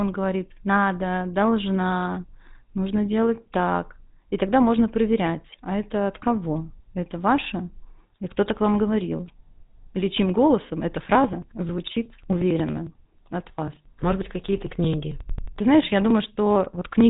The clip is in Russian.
он говорит «надо», «должна», «нужно делать так». И тогда можно проверять, а это от кого? Это ваше? Или кто так вам говорил? Или чьим голосом эта фраза звучит уверенно от вас? Может быть, какие-то книги? Ты знаешь, я думаю, что вот